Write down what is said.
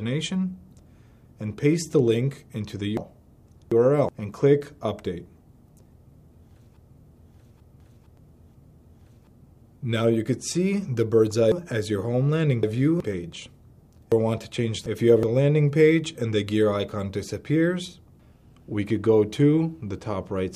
destination, and paste the link into the URL, and click update. Now you could see the bird's eye view as your home landing page. If you ever want to change the landing page and the gear icon disappears, we could go to the top right